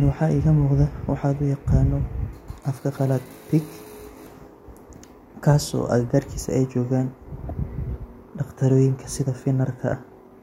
waxa igamuqda waxa loyaqano afka qalad pig kaas oo agagarkisa ey jogan daqtaroyin sida fidnarka ah